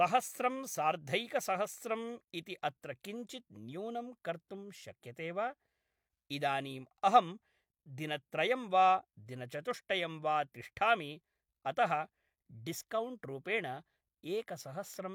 सहस्रं सार्धैकसहस्रम् इति अत्र किञ्चित् न्यूनं कर्तुं शक्यते वा इदानीम् अहम् दिनत्रयं वा दिनचतुष्टयं वा तिष्ठामि अतः डिस्कौण्ट् रूपेण एकसहस्रम्